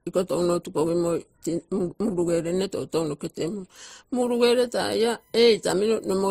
touno otugokimoi murugere. Toutou temui, murugere tai ee itamino noge